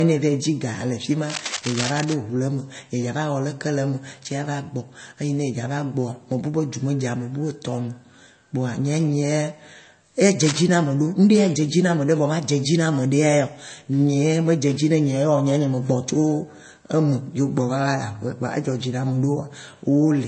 ye nyi be: ne evayi dzi ga le fima, eya va ɖo ƒu le eme, eya va wɔ leke le eme ce ava gbɔ. Eyi ne edza va gbɔa, mebu be dzu me dzena amebu tɔ nu o. Kpoa nyea nye ya, edze edzi na meɖowo, ŋɖe adze edzi na meɖowo vɔa ma dze edzi na ameɖe ya o. Nye ya medze edzi ne nye ya ya o ye wɔ nyea megbɔ tso eme dzo gbo va le aƒe. Vɔa edzɔ dzi na ameɖewo ya, woli